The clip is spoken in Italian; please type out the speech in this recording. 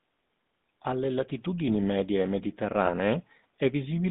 Alle latitudini medie mediterranee è visibile